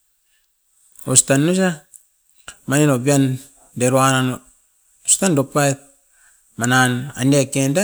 oistan osa manin opian deroana no. Ostan dok pait manan ani ekenden,